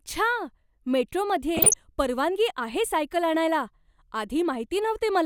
अच्छा! मेट्रोमध्ये परवानगी आहे सायकल आणायला. आधी माहिती नव्हते मला